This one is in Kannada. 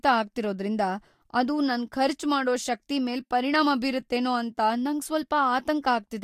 ಆಗ್ತಿರೋದ್ರಿಂದ ಅದು ನನ್ ಖರ್ಚ್ ಮಾಡೋ ಶಕ್ತಿ ಮೇಲ್ ಪರಿಣಾಮ ಬೀರತ್ತೇನೋ ಅಂತ ನಂಗ್‌ ಸ್ವಲ್ಪ ಆತಂಕ ಆಗ್ತಿದೆ.